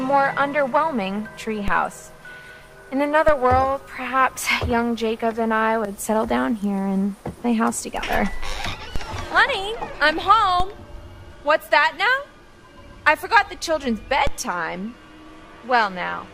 more underwhelming treehouse. In another world, perhaps young Jacob and I would settle down here and play house together. Honey, I'm home. What's that now? I forgot the children's bedtime. Well now,